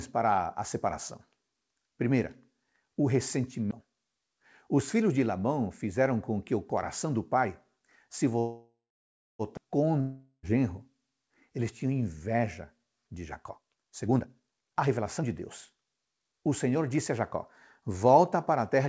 para a separação? Primeira, o ressentimento Labão. Os filhos de Labão fizeram com que o coração do pai se voltasse contra genro. Eles tinham inveja de Jacó. Segunda, a revelação de Deus. O Senhor disse a Jacó: Volta para a terra